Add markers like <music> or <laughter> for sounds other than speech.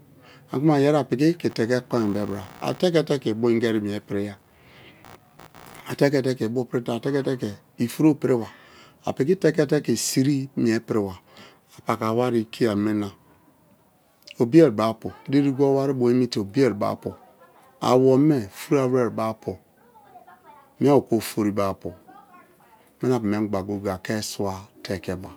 ani kuma yere apiki ke itamu be teke ateke te ke ibu ingeri̠ pi̠ri̠ ya. a teke te ke ibuprite a teke te ke i̠ furo piru wa a pi̠ki̠ tekete ke i̠si̠ri̠ mi̠e pi̠ri̠wa apaka waei̠ ikia mena. obie bo apu. <noise> diri ga wari̠ bo emi te obie we apu <noise> awome. furawere ba apu mie bo oku oferi̠ ba apu mi̠na-a pu̠ mengba abe sua tekeba